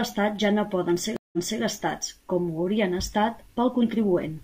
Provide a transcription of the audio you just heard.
l'estat ja no poden ser gastats, com ho haurien estat, pel contribuent.